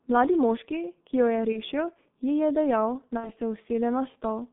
Mladi moški, ki jo je rešil, ji je dejal, se usede na stol.